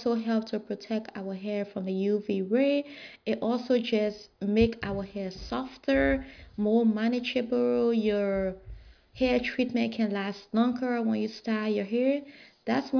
helps to protect our hair from the UV ray. It also just make our hair softer, more manageable. Your hair treatment can last longer when you style your hair. That's